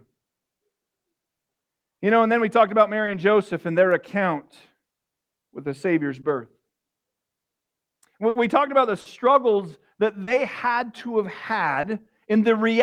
You know, and then we talked about Mary and Joseph and their account with the Savior's birth. We talked about the struggles that they had to have had in the